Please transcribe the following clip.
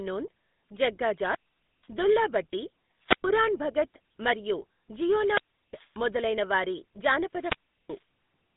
పున్నూన్, జగ్గా దుల్లా భట్టి, పురాణ్ భగత్ మరియు మొదలైన వారి జానపద